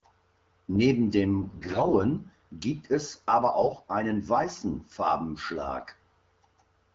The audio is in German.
Neben dem grauen gibt es aber auch einen weißen Farbenschlag.